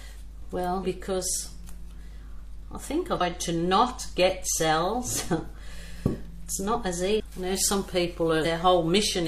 Well, because I think I've tried to not get cells. it's not as easy I know some people, are, their whole mission